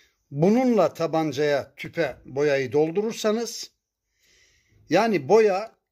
Bununla tabancaya, tüpe boyayı doldurursanız yani boya